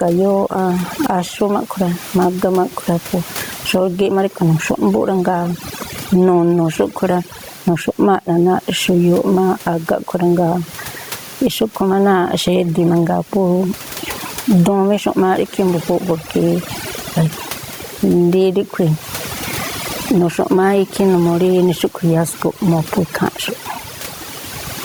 na̱ka̱yóó, áxú má a̱ꞌkhui̱ rá, mágá má a̱ꞌkhui̱ rá, po xógíꞌ má ríꞌkhui̱ nu̱xu̱ꞌmbúꞌ rá jngáa̱ nu̱nu̱ xúꞌkhui̱ rá. Nu̱xu̱ꞌmáa̱ꞌla náa̱ꞌ xuyuuꞌ má a̱ga a̱ꞌkhui̱ rá. Jngáa̱ xúꞌkhui̱ má náa̱ꞌ xedi̱ mangaa po duun má i̱xu̱ꞌmááꞌ rí ikhí mbu̱júúꞌ, porke rí ríꞌkhui̱ nu̱xu̱ꞌmááꞌ ikhí numuu rí nixúꞌkhui̱ iyasko̱ꞌ mu̱phú ikháa̱nꞌxu̱ꞌ.